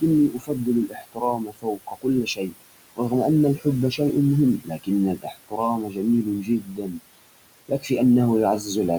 كان عندك إحترام يمكن أن يكون عندك حب حقيقي وصحي. الحب بدون احترام ممكن يؤدي لمشاكل وعلاقات غير صحية يعني الإحترام يعطي أساس قوي للعلاقات بينما الحب يعزز